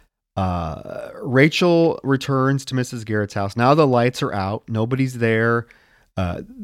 Uh, Rachel returns to Mrs. Garrett's house. Now the lights are out, nobody's there. Uh,